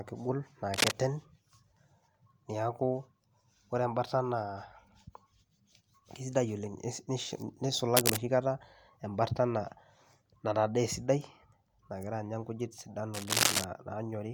egol naake eten. Neeku ore embartana kesidai oleng' nish nisulaki enoshi kata embartana natadee esidai nagira aanya nkujit sidan oleng' naa naanyori